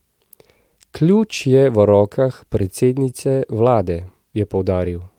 Ključ je v rokah predsednice vlade, je poudaril.